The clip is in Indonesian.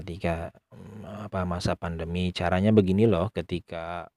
ketika mm, apa masa pandemi caranya begini loh ketika